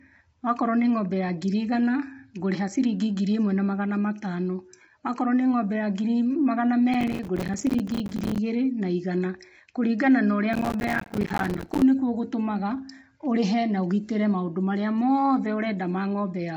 wakorwo nĩ ng'ombe ya ngiri igana ngũrĩha ciringi ngiri ĩmwe na magana matano, akorwo nĩ ng'ombe ya ngiri magana merĩ ngũrĩha ciringi ngiri igĩrĩ na igana kũlingana na ũrĩa ng'ombe yakũ ĩhana kũu nĩkũo gũtũmaga ũrĩhe na ũgĩtĩre maũndũ marĩa mothe ũrenda ma ng'ombe